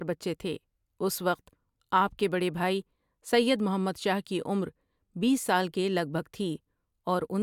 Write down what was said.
بچے تھے اس وقت آپؒ کے بڑے بھائی سید محمد شاہؒ کی عمربیس سال کے لگ بھگ تھی اور ان